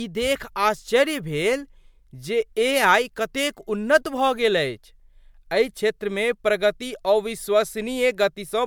देखि आश्चर्य भेल जे एआई कतेक उन्नत भऽ गेल अछि। एहि क्षेत्रमे प्रगति अविश्वसनीय गतिसँ